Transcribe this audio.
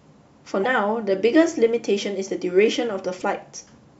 for now the biggest limitation is the duration of the flight